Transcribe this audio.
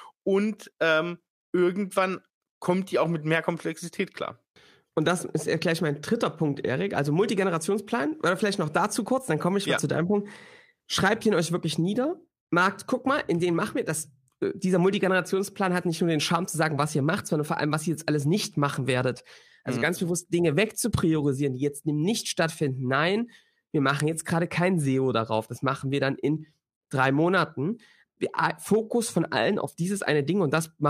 und ähm, irgendwann kommt die auch mit mehr Komplexität klar. Und das ist gleich mein dritter Punkt, Erik. Also Multigenerationsplan, oder vielleicht noch dazu kurz, dann komme ich mal ja. zu deinem Punkt schreibt ihn euch wirklich nieder. Markt, guck mal, in denen machen wir das. Äh, dieser Multigenerationsplan hat nicht nur den Charme zu sagen, was ihr macht, sondern vor allem, was ihr jetzt alles nicht machen werdet. Also mhm. ganz bewusst Dinge wegzupriorisieren, die jetzt nicht stattfinden. Nein, wir machen jetzt gerade kein SEO darauf. Das machen wir dann in drei Monaten. Fokus von allen auf dieses eine Ding und das